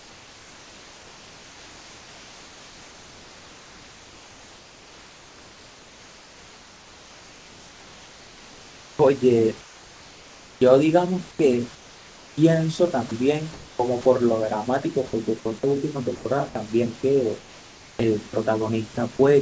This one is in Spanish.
Oye, yo digamos que pienso también, como por lo dramático fue que fue esta última temporada, también que el protagonista puede